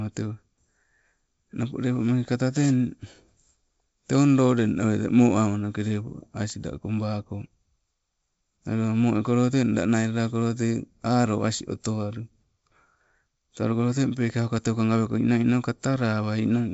tewa, napo lepo meeke kata, te o, ndoo oleng nawete mo amanoke, leppo asila kobako, alewa mo ekolo teng, la nailala kolo te, alo asing oto alui, tewa galukolo teng pekauka aukateuka gaweko nna niinoka talawai,